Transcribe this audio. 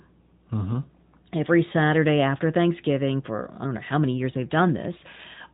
Uh-huh every Saturday after Thanksgiving for I don't know how many years they've done this.